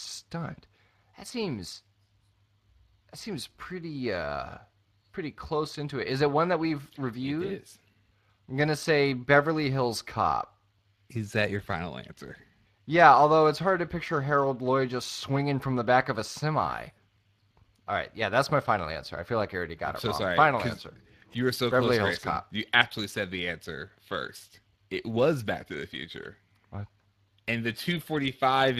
stunt. That seems that seems pretty uh pretty close into it. Is it one that we've reviewed? It is. I'm gonna say Beverly Hills Cop. Is that your final answer? Yeah, although it's hard to picture Harold Lloyd just swinging from the back of a semi. All right, yeah, that's my final answer. I feel like I already got I'm it. So wrong. sorry. Final answer. You were so Beverly close, Hills Cop. You actually said the answer first. It was Back to the Future. What? And the 245